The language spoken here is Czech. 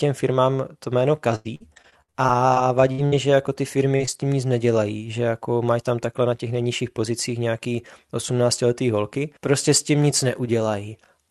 těm firmám to jméno kazí a vadí mě, že jako ty firmy s tím nic nedělají, že jako mají tam takhle na těch nejnižších pozicích nějaký 18 letý holky, prostě s tím nic neudělají.